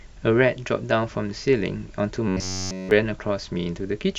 A rat dropped down from ceiling onto my seat and ran across me to the kitchen